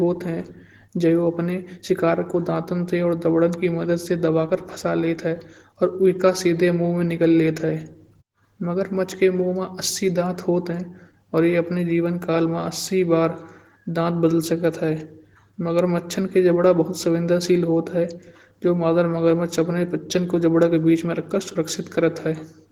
होते हैं। जाए वो अपने शिकार को दांतों और जबड़े की मदद से दबाकर फँसा लेते हैं और उसे सीधे मुँह में निकाल लेते हैं। मगरमच्छ के मुँह में अस्सी दांत होते हैं और यह अपने जीवन काल में अस्सी बार दांत बदल सकते हैं। मगरमच्छों के जबड़े बहुत संवेदनशील होते हैं। जो मगरमच्छ अपने बच्चों को जबड़े के बीच में रख कर सुरक्षित करते हैं।